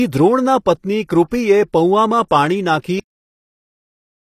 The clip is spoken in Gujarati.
દ્રોણનાં પત્ની કૃપિએ પૌઆમાં પાણી નાખી મનાવ્યા.